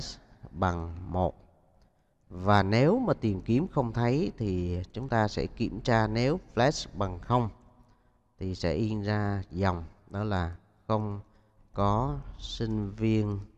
bằng một và nếu mà tìm kiếm không thấy thì chúng ta sẽ kiểm tra nếu flash bằng không thì sẽ in ra dòng đó là không có sinh viên